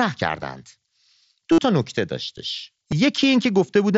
کردند دو تا نکته داشتش یکی این که گفته بودن